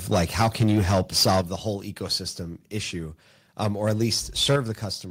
like how can you help solve the whole ecosystem issue um, or at least serve the customer